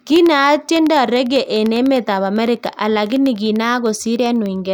Kinaat tiendop Reggae en emet ab America alakini kinaak kosir en